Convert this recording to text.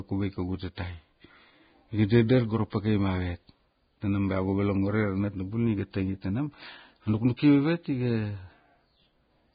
kubai kaugu tatai. I dadar go ra pakai mavet. Tanam ba iau ga volongore ra natnabul ni ga tangi tanam, nuknuki vavet iga,